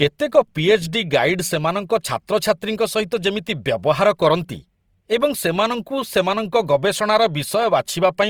କେତେକ PhD. Guide ସେମାନଙ୍କ ଛାତ୍ରଛାତ୍ରୀଙ୍କ ସହିତ ଯେମିତି ବ୍ୟବହାର କରନ୍ତି ଏବଂ ସେମାନଙ୍କୁ ସେମାନଙ୍କ ଗବେଷଣାର ବିଷୟ ବାଛିବା ପାଇଁ